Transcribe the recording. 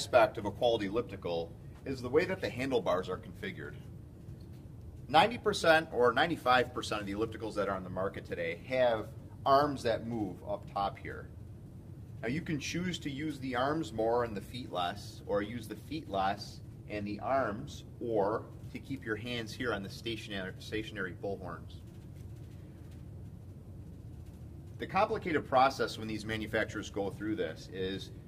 aspect of a quality elliptical is the way that the handlebars are configured. 90% or 95% of the ellipticals that are on the market today have arms that move up top here. Now you can choose to use the arms more and the feet less, or use the feet less and the arms, or to keep your hands here on the stationary, bullhorns. The complicated process when these manufacturers go through this is